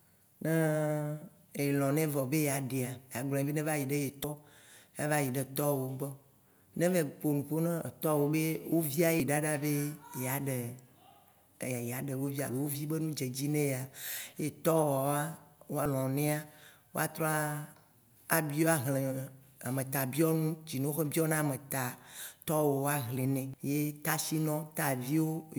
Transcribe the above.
Ne elɔ̃ nɛ vɔ be ye aɖea, agblɔ nɛ be ne va yi ɖe ye gbɔ, ya va yi ɖe tɔwòwo gbɔ. Ne eva yi ƒo nu ƒo ne tɔwòwo be wo via ye yea ɖe wo via, alo wò vi be ne dze edzi ne yea, ye tɔwowoa, lɔ̃ nea, woa trɔ abiɔ, axle ametabiɔnuwo tsi ne wo xɔ biɔna ameta, tɔwòwo axli nɛ. Ye tasinɔwo, taviwo,